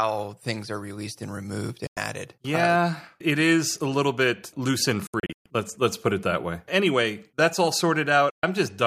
how things are released and removed and added. Uh, yeah, uh, it is a little bit loose and free. Let's let's put it that way. Anyway, that's all sorted out. I'm just done